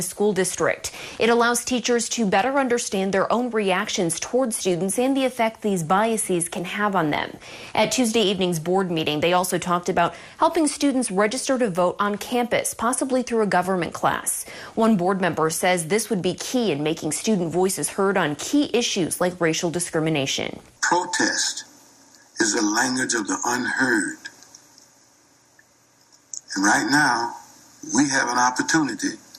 school district. It allows teachers to better understand their own reactions toward students and the effect these biases can have on them. At Tuesday evening's board meeting, they also talked about helping students register to vote on campus, possibly through a government class. One board member says this would be key in making student voices heard on key issues like racial discrimination. Protest is a language of the unheard and right now, we have an opportunity